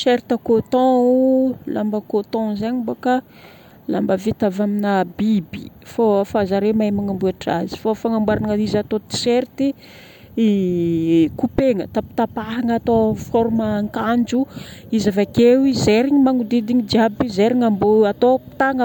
T-shirt coton, lamba coton zagny bôka lamba vita avy amina biby. Fô fa zare mahay magnamboatra azy. Fô fagnamboaragna izy atao T-shirty, couper-na, tapatapahagna atao forme ankanjo. Izy avakeo zairigna manodidina jiaby. Zairigna ambo- atao tagna,